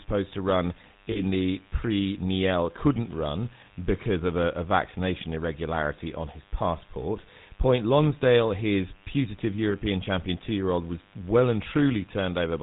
supposed to run in the Prix Niel, couldn't run because of a, a vaccination irregularity on his passport. Point Lonsdale, his putative European champion two year old, was well and truly turned over